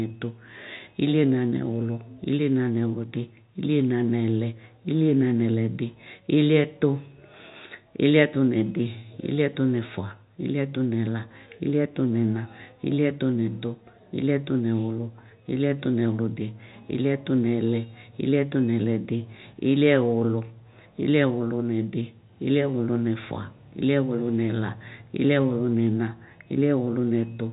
nɛtʋ iliena nɛwlʋ iliena nɛwlʋdi iliena nɛlɛ iliena nɛlɛdi iliɛtʋ iliɛtʋ nɛdi iliɛtʋ nɛfʋa iliɛtʋ nɛla iliɛtʋ nɛna iliɛtʋ nɛtʋ iliɛtʋ nɛwlʋ iliɛtʋ nɛwlʋdi iliɛtʋ nɛlɛ iliɛtʋ nɛliɛdi iliɛwlʋ iliɛwlʋ nɛdi iliɛwlʋ nɛfʋa iliɛwlʋ nɛla iliɛwlʋ nɛna iliɛwlʋ nɛtʋ.